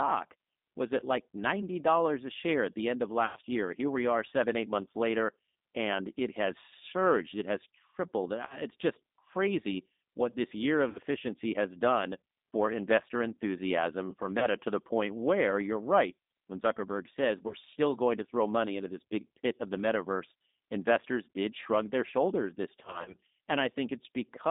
was at like $90 a share at the end of last year. Here we are seven, eight months later, and it has surged. It has tripled. It's just crazy what this year of efficiency has done for investor enthusiasm for Meta to the point where you're right. When Zuckerberg says we're still going to throw money into this big pit of the metaverse, investors did shrug their shoulders this time. And I think it's